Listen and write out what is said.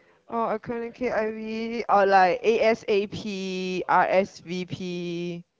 oh acronym K_I_V or like A_S_A_P R_S_V_P